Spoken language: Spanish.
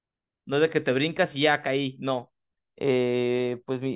No es de que te brincas y ya caí, no. Eh, pues mi,